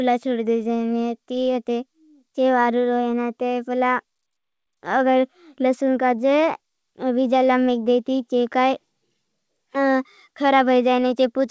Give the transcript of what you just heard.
खुला चूर देजाए। तीनुका जा आदाहर लाम में देजाए। अगर लेसून का जा वीजा लाम में देजी छे खरा भेजाए।